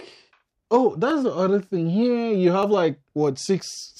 oh that's the other thing here you have like what six